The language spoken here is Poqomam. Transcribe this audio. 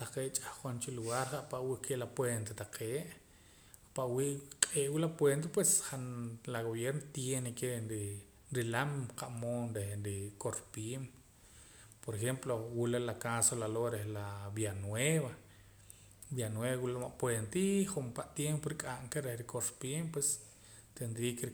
taqee' ch'ahqon cha lugar je' apa' wulkee' la puente taqee' pa'wii' nq'eewa la puente pues han la gobierto tiene ke reh nrilam qa'mood reh nrikorpiim por ejemplo wula la caso laloo' reh la villa nueva villa nueva wula pa' puenta y jompa' tiempo nrik'am ka reh nrikorpiim pues tendria ke